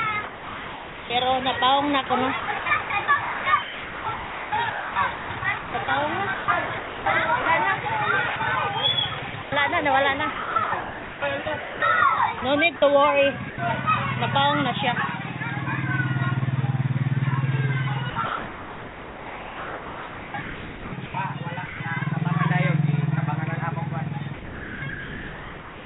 Pero napaong na ko no. na, nawala na. No need to worry. Napaong na siya.